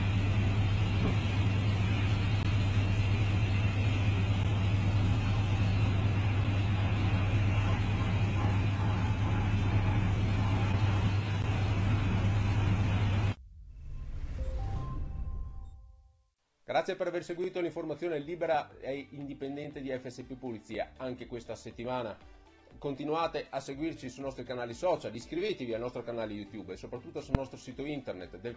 Grazie per aver seguito l'informazione libera e indipendente di FSP Pulizia anche questa settimana. Continuate a seguirci sui nostri canali social, iscrivetevi al nostro canale YouTube e soprattutto sul nostro sito internet del